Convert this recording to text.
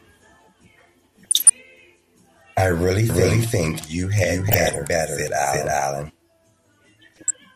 ‘I really think you had better,’ said Allen.